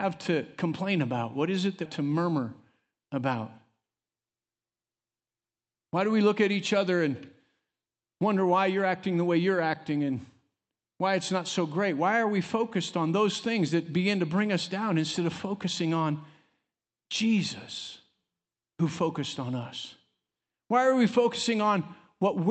have to complain about? What is it that to murmur about? Why do we look at each other and wonder why you're acting the way you're acting and why it's not so great? Why are we focused on those things that begin to bring us down instead of focusing on Jesus? who focused on us? Why are we focusing on what